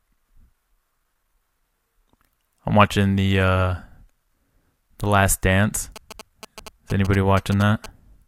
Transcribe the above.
I'm watching the uh, the Last Dance. Is anybody watching that?